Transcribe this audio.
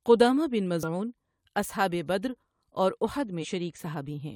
قدامہ بن مظعون اصحاب بدر اور احد میں شریک صحابی ہیں۔